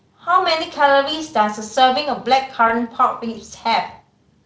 how many calories does a serving of Blackcurrant Pork Ribs have